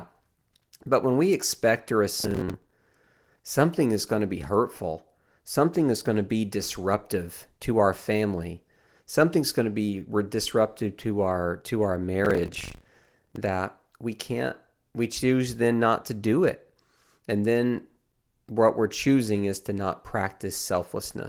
But when we expect or assume something is going to be hurtful, something is going to be disruptive to our family, something's going to be we're disruptive to our to our marriage that we can't we choose then not to do it and then what we're choosing is to not practice selflessness